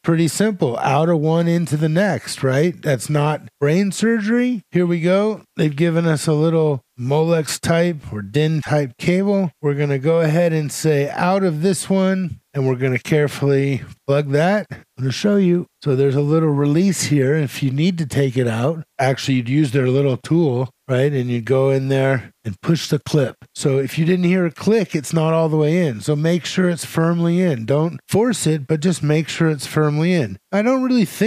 pretty simple out of one into the next, right? That's not brain surgery. Here we go. They've given us a little Molex type or DIN type cable. We're going to go ahead and say out of this one and we're going to carefully plug that. I'm going to show you. So there's a little release here. If you need to take it out, actually, you'd use their little tool right? And you go in there and push the clip. So if you didn't hear a click, it's not all the way in. So make sure it's firmly in. Don't force it, but just make sure it's firmly in. I don't really think